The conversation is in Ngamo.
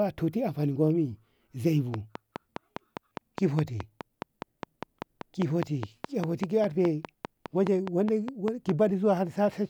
dik amfaninko zaibu ki futi- ki futi- ki futi karfe buɗi zuwa har safe